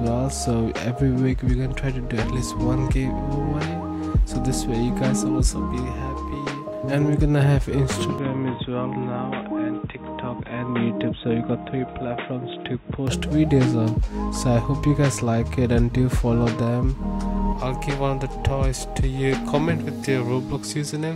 well. So every week we're gonna try to do at least one giveaway so this way you guys will also be happy and we're gonna have instagram as well now and tiktok and youtube so you got three platforms to post videos on so i hope you guys like it and do follow them i'll give one of the toys to you comment with your roblox username